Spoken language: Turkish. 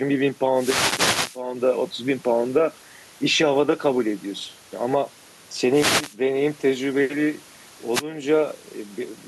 20 bin pound'a, 25 bin pound'a, 30 bin pound'a işi havada kabul ediyorsun. Ama senin gibi deneyim tecrübeli olunca e, bir